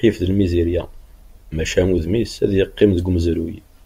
d lmizirya, maca udem-is ad yeqqim deg umezruy.